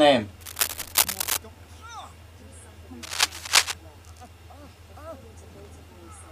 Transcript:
name?